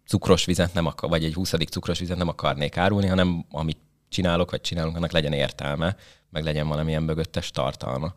cukros vizet nem akar, vagy egy 20. cukros vizet nem akarnék árulni, hanem amit csinálok, vagy csinálunk, annak legyen értelme, meg legyen valamilyen mögöttes tartalma.